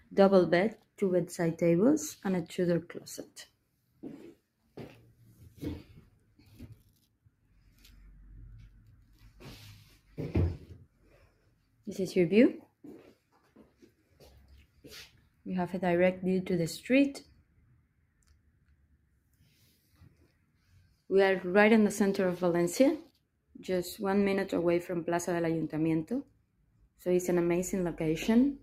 double bed, two bedside tables, and a two-door closet. This is your view. You have a direct view to the street. We are right in the center of Valencia, just one minute away from Plaza del Ayuntamiento. So it's an amazing location,